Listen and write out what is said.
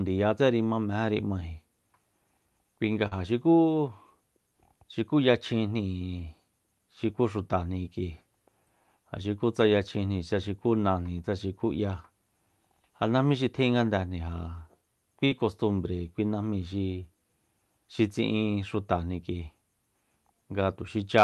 ndiyatséri tsa jma k'uaenji kui nga ja xukú-xuku yachjinjni xuku xutajni kik'ui ja xuku tsa yachjinjni tsa xuku najni tsa xuku 'ya ja najmi xi tjin ngandejni ja kui kostumbre kui najmi xi tsi'in xutajni k'ui nga tuxi